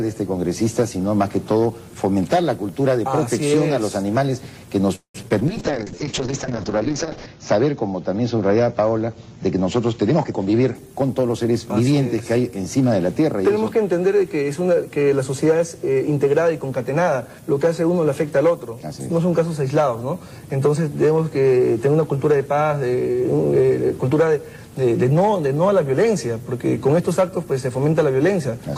de este congresista, sino más que todo fomentar la cultura de protección a los animales que nos permita hechos de esta naturaleza saber, como también subrayaba Paola, de que nosotros tenemos que convivir con todos los seres vivientes que hay encima de la Tierra. tenemos que entender que, es una, que la sociedad es eh, integrada y concatenada, lo que hace uno le afecta al otro, no son casos aislados, ¿no? Entonces tenemos que tener una cultura de paz, de, eh, cultura de, no, de no a la violencia, porque con estos actos pues se fomenta la violencia.